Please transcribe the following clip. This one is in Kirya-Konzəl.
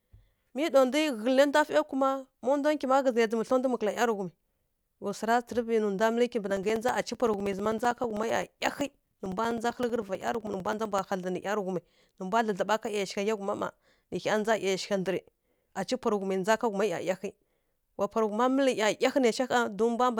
mǝ ɗa nda ghǝlǝ nǝ nda fǝ kuma ma nda ntǝghǝ ghǝzǝ nǝ jim tlǝ ndǝ mu kǝla ˈyaraghum hya swa ra tsǝrǝvǝ nǝ nda mǝl kimɓǝ nǝ nja aca pa rǝ ghum zǝma nja wu ma iyayaghǝ nǝ nja ghǝlighǝ ta vǝ ˈyaraghum nǝ nja mbwa hadlǝn nǝ ˈyaraghum nǝ mbwa dlǝdlǝɓǝ yausghǝ ˈyaa mma nǝ gha nja yausgha ndǝr aca pa rǝ ghuma wa pa rǝ ghum mǝl iyayaghǝ domin mbwa